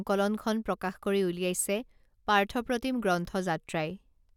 সংকলনখন প্ৰকাশ কৰি উলিয়াইছে পাৰ্থপ্ৰতীম গ্ৰন্থযাত্ৰাই